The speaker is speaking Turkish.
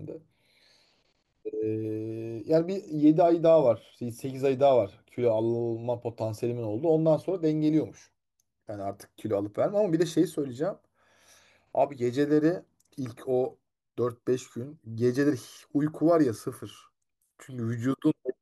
de. Ee, yani bir 7 ay daha var. şey, 8 ay daha var. Kilo alma potansiyelimin oldu. Ondan sonra dengeliyormuş. Yani artık kilo alıp vermem ama bir de şey söyleyeceğim. Abi geceleri ilk o dört beş gün geceleri hiç uyku var ya sıfır. Çünkü vücudun